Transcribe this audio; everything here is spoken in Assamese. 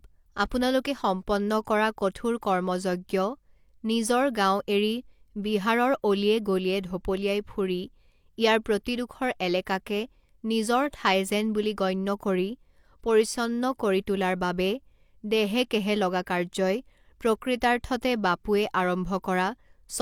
আপোনালোকে সম্পন্ন কৰা কঠোৰ কৰ্মযজ্ঞ, নিজৰ গাঁও এৰি বিহাৰৰ অলিয়ে গলিয়ে ঢপলিয়াই ফুৰি ইয়াৰ প্ৰতিডোখৰ এলেকাকে নিজৰ ঠাই যেন বুলি গণ্য কৰি পৰিচ্ছন্ন কৰি তোলাৰ বাবে দেহেকেহে লগা কাৰ্যই প্ৰকৃতাৰ্থতে বাপুৱে আৰম্ভ কৰা